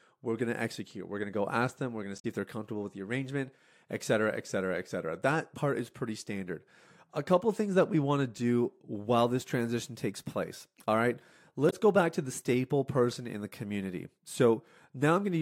we're going to execute. We're going to go ask them, we're going to see if they're comfortable with the arrangement, et cetera, et cetera, et cetera. That part is pretty standard. A couple things that we want to do while this transition takes place, all right? let's go back to the staple person in the community. So now I'm going to